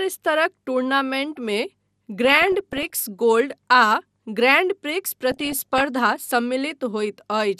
स्तरक टूर्नामेंटमे grand prix gold आ ग्रैंड प्रिक्स प्रतिस्पर्धा सम्मिलित होइत अछि।